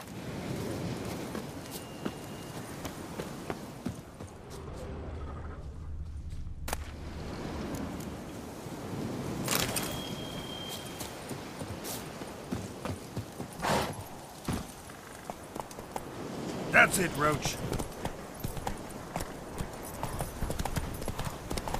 That's it, Roach.